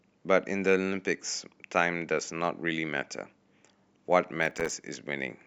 but in the Olympics time does not really matter what matters is winning